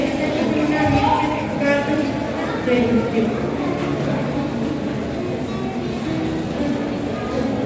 things people.